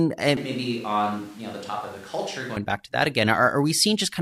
eh, maybe on you know the top of the culture? Going back to that again, are, are we seeing just kind